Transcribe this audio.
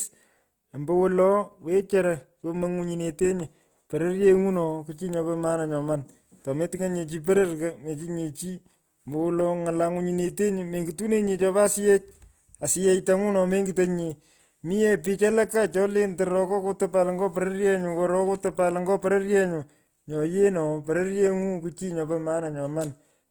ombowolo wechara yomoy ngwunyinetenyi pororyenu’u no ko chi nyopo maana nyoman. Tometiny’enyinye chi poror ko. mechinyinye chi. ombo ny’ala ngwinyinetenyi. menyutunenyine chopo asiyech. Aiyechtanyu no menyiteninye. Mi yee oich alaka cho lentei roko lo kotopan lo myo pororyenyu. roko kotopan lo nyo pororyenyu. nyoo yee no pororyenyu kuchii nyopo maana nyaman.